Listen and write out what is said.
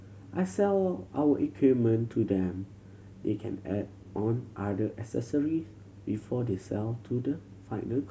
I sell our equipment to them they can add on other accessory before they sell to the final